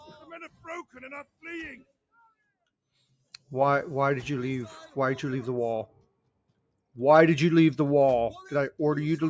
The men are broken and are fleeing. Why why did you leave? Why did you leave the wall? Why did you leave the wall? Did I order you to